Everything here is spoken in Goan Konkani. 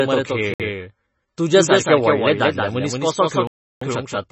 मरे तो खेळ. तुज्या सारके व्हडले दादलेमनीस कसो खेळूंक शकतात